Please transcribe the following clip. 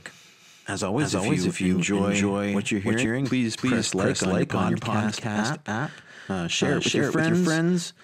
As always, if you enjoy what you're hearing, please press like on your podcast app, uh, share it with your friends,